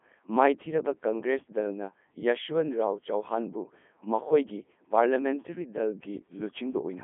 ꯃꯥꯏꯊꯤꯔꯕ ꯀꯪꯒ꯭ꯔꯦꯁ ꯗꯜꯅ ꯌꯥꯁꯋꯟꯔꯥꯎ ꯆꯥꯎꯍꯥꯟꯕꯨ ꯃꯈꯣꯢꯒꯤ ꯄꯥꯔꯂꯤꯌꯥꯃꯦꯟꯇꯔꯤ ꯗꯜꯒꯤ ꯂꯨꯆꯤꯡꯕ ꯑꯣꯏꯅ